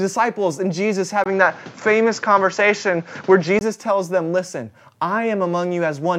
disciples and Jesus having that famous conversation where Jesus tells them, Listen, I am among you as one